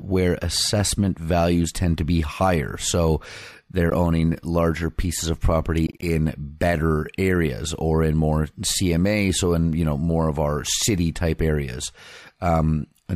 where assessment values tend to be higher. So they're owning larger pieces of property in better areas or in more CMA, so in you know more of our city type areas, um, and